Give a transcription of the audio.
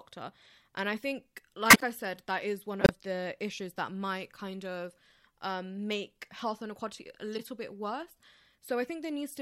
doctor. And I think, like I said, that is one of the issues that might kind of um, make health inequality a little bit worse. So I think there needs to